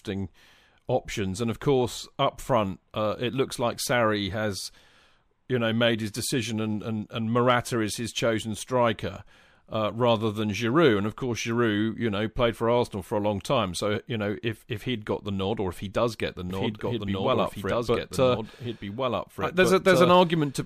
interesting options. And of course, up front, uh, it looks like Sarri has, you know, made his decision and, and, and Morata is his chosen striker. Uh, rather than Giroud. And of course, Giroud, you know, played for Arsenal for a long time. So you know, if if he'd got the nod, or if he does get the nod, he'd be well up for it. But uh, uh, there's a, there's an argument to